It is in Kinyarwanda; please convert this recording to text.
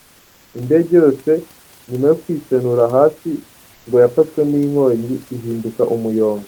Indege yose nyuma yo kwisenura hasi ngo yafashwe n’inkongi ihinduka umuyonga.